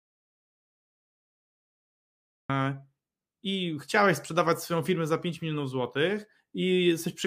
e, i chciałeś sprzedawać swoją firmę za 5 milionów złotych i jesteś